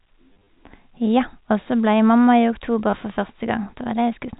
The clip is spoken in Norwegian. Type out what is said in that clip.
Ja, og så ble jeg mamma i oktober for første gang, det var det jeg skulle